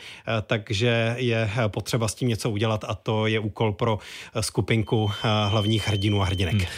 takže je potřeba s tím něco udělat a to je úkol pro skupinku hlavních hrdinů a hrdinek. Hmm.